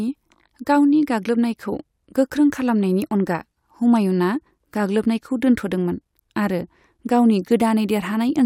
गावनि गाग्लोबनायखौ गोख्रों खालामनायनि अनगा, हुमायूनआ गाग्लोबनायखौ दोनथ'दोंमोन आरो गावनि गोदानै देरहानाय